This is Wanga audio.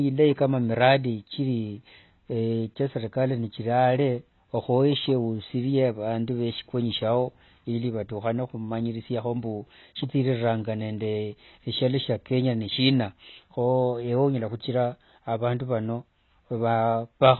lilai kama miradi kili kya serikali ne kili ale ohoyeshe oushilie abandu be shikwonyi syao ili baduhane humanyilishiaho mbu shitsililanga nende eshialo shya kenya ne shina ho ewe onyala hukila abandu bano babaho